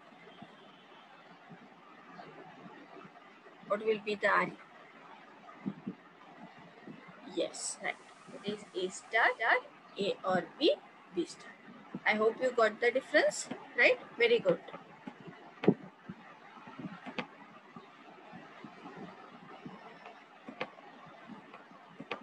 what will be the RE? Yes, right. It is A star, A or B, B star. I hope you got the difference, right? Very good.